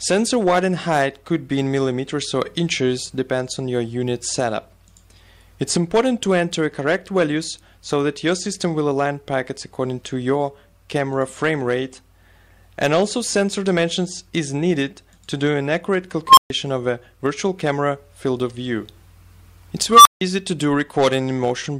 Sensor width and height could be in millimeters or inches depends on your unit setup. It's important to enter correct values so that your system will align packets according to your camera frame rate and also sensor dimensions is needed to do an accurate calculation of a virtual camera field of view. It's easy to do recording in Motion